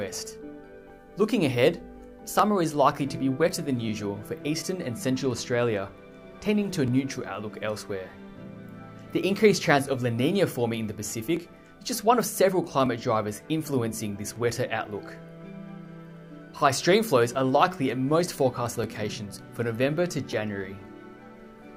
Looking ahead, summer is likely to be wetter than usual for eastern and central Australia, tending to a neutral outlook elsewhere. The increased chance of La Nina forming in the Pacific is just one of several climate drivers influencing this wetter outlook. High stream flows are likely at most forecast locations for November to January.